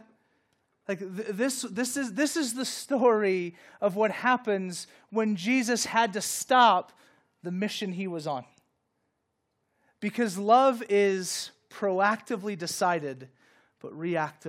Like th- this, this, is, this is the story of what happens when Jesus had to stop the mission he was on. Because love is proactively decided, but reactively